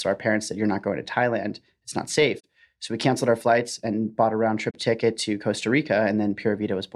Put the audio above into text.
so our parents said you're not going to thailand it's not safe so we canceled our flights and bought a round trip ticket to costa rica and then pura vida was